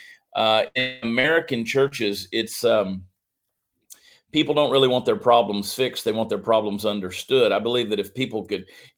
uh, in American churches, it's um, people don't really want their problems fixed they want their problems understood i believe that if people could if